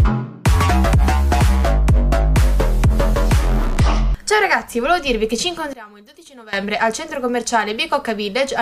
ragazzi, volevo dirvi che ci incontriamo il 12 novembre al centro commerciale Bicocca Village a